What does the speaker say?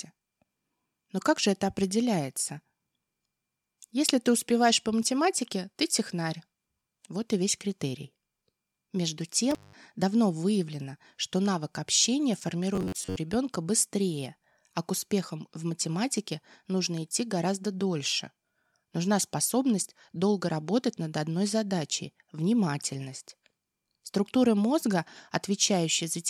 Но как же это определяется? Если ты успеваешь по математике, ты технарь. Вот и весь критерий. Между тем, давно выявлено, что навык общения формируется у ребенка быстрее, а к успехам в математике нужно идти гораздо дольше. Нужна способность долго работать над одной задачей – внимательность. Структуры мозга, отвечающие за